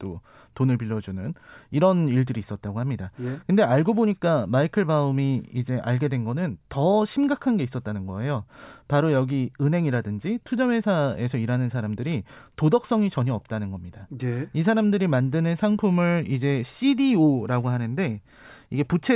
돈을 빌려주는 이런 일들이 있었다고 합니다. 예. 근데 알고 보니까 마이클 바움이 이제 알게 된 거는 더 심각한 게 있었다는 거예요. 바로 여기 은행이라든지 투자회사에서 일하는 사람들이 도덕성이 전혀 없다는 겁니다. 예. 이 사람들이 만드는 상품을 이제 CDO라고 하는데 이게 부채